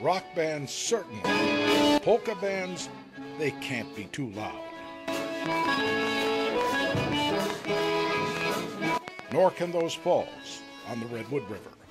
Rock bands, certainly. Polka bands, they can't be too loud. Nor can those falls on the Redwood River.